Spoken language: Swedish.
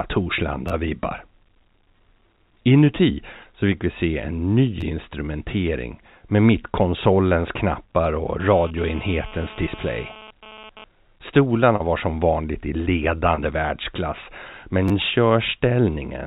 Torslanda-vibbar. Inuti så fick vi se en ny instrumentering med mittkonsolens knappar och radioenhetens display. Stolarna var som vanligt i ledande världsklass, men körställningen,